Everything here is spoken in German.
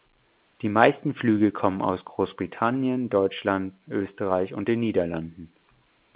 Die meisten Flüge kommen aus Großbritannien, Deutschland, Österreich und den Niederlanden.